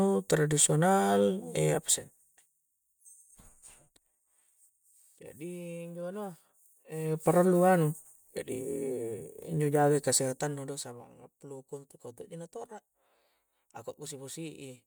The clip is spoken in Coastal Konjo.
tradisional apasse jadi injo anua parallu anu jadi injo jaga kesehatang nu do samang a flu ko intu kau tokji na torak ako akbosi-bosi i